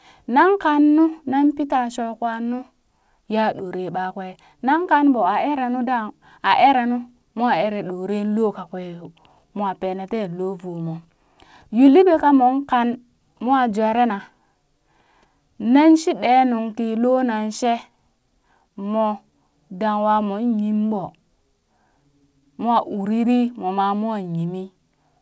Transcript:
nan kannu nan pita shoo kwa nu ya ɗore ɓakwee nan kanɓo a eree nu daa a eree nu mwa eree ɗore loo kakwee yo, mwa pene teen loo vomo. Yuu liɓe ka mon kan mwa jware na nan shi ɗe nuŋ ki loo nan shee, mo dangwa moon yimɓo mwa uriri moma mwa yimi